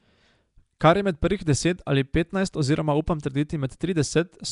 Kar je med prvih deset ali petnajst oziroma upam trditi med trideset,